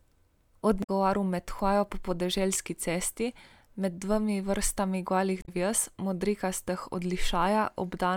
O govoril med hojo po podeželski cesti, med dvema vrstama golih dreves, modrikastih od lišaja, obdanih